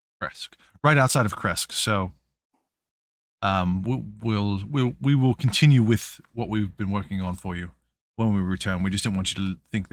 Krezk, right outside of Krezk. So um, we, will we'll, we will continue with what we've been working on for you when we return. We just didn't want you to think